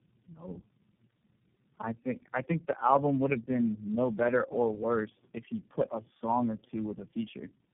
No. I think I think the album would have been no better or worse if he put a song or two with a feature.